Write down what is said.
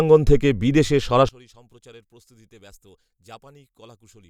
ক্রীড়াঙ্গন থেকে বিদেশে সরাসরি সম্প্রচারের প্রস্তুতিতে ব্যস্ত জাপানি কলাকুশলীরা